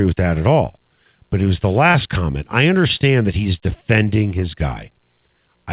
with that at all. But it was the last comment. I understand that he's defending his guy.